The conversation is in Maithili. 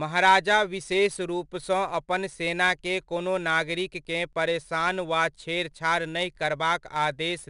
महाराजा विशेष रूपसँ अपन सेनाकेँ कोनो नागरिककेँ परेसान वा छेड़छाड़ नहि करबाक आदेश